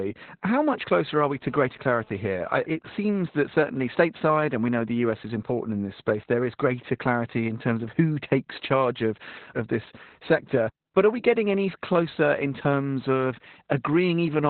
how much closer are we to greater clarity here? I, it seems that certainly stateside, and we know the US is important in this space, there is greater clarity in terms of who takes charge of, of this sector. But are we getting any closer in terms of agreeing even